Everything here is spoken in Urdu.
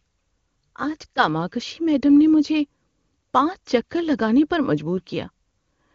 آج کاماکشی میڈم نے مجھے پانچ چکر لگانے پر مجبور کیا